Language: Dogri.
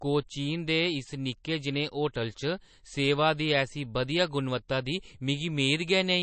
कोचीन दे इस निक्के जनेहे होटलै च सेवा दी ऐसी बधिया गुणवत्ता दी मिगी मेद गै नेईं